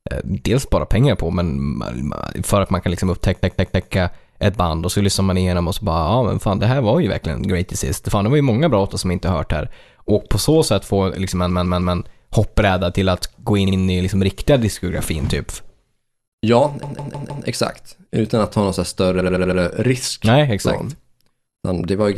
eh, dels spara pengar på men för att man kan liksom upptäcka ett band och så lyssnar man igenom och så bara ja men fan det här var ju verkligen Great Assist. Fan det var ju många bra låtar som jag inte hört här. Och på så sätt få liksom en hoppräda till att gå in i liksom riktiga diskografin typ. Ja exakt. Utan att ta någon så större risk. Nej exakt. det var ju